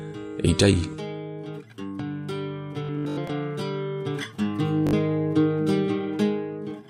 এইটাই